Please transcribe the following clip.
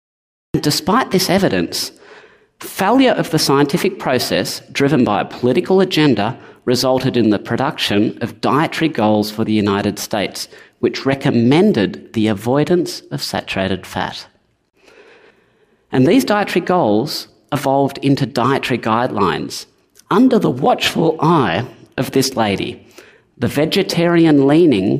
And despite this evidence, failure of the scientific process, driven by a political agenda, resulted in the production of dietary goals for the United States, which recommended the avoidance of saturated fat. And these dietary goals evolved into dietary guidelines under the watchful eye of this lady, the vegetarian leaning